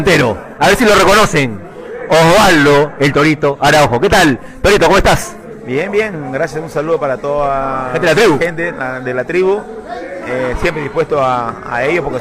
delantero. A ver si lo reconocen. Osvaldo, el Torito Araujo. ¿Qué tal? Torito, ¿cómo estás? Bien, bien, gracias. Un saludo para toda gente de la tribu. Gente de la tribu. Eh, siempre dispuesto a, a, ello porque